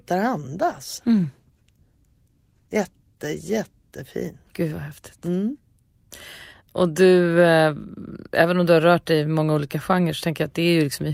andas. Mm. Jätte, jättefin. Gud vad häftigt. Mm. Och du, eh, även om du har rört dig i många olika genrer så tänker jag att det är ju liksom i